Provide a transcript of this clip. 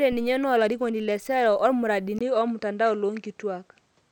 ninye naa olarikoni le sera omiradini emtandao lonkituak.